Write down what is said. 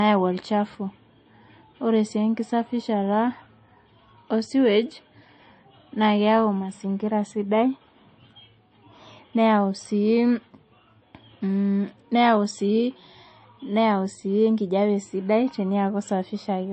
nayau olchafu ore sii enkisafishata osiwuej maa keyau mazingira sidai neyau sii mh neyau sii neyau sii enkijiape sidai teniaku isafishaki